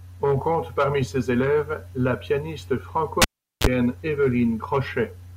On compte parmi ses élèves la pianiste franco-américaine Évelyne Crochet.